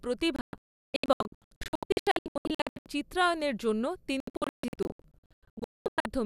প্রতিভা এবং শক্তিশালী মহিলাদের চিত্রায়নের জন্য তিনি পরিচিত, গণমাধ্যমে